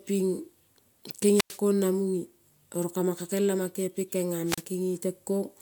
pin kenion kon na mune. Oro kaman ka kelama keniama kene ten kon